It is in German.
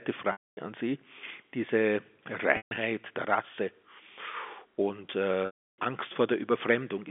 Frage an Sie. Diese Reinheit der Rasse und äh, Angst vor der Überfremdung